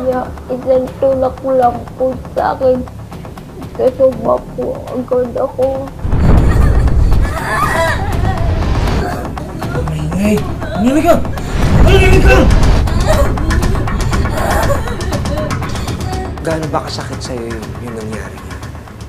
Isang tulak lang po sa akin. Kasi ba po agad ako. Kamay na eh. Nangyari ka! Nangyari ka! gaano ba kasakit sa'yo yung, yung nangyari?